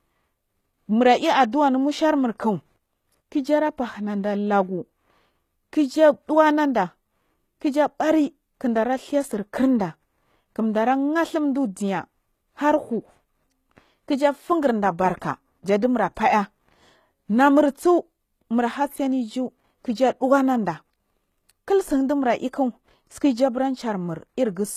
Mura i adduanur musharmwa kak kik iju afahunanda lagu kaija ɗuwananda kija ɓari aidarats aiyi sirkirda kindara harliu ju fungurda barka dumu afa ay namurtsu mura hasini iju ku ija naada kiltsnadu mupnulkik tsik u di ijunehu nur irrigu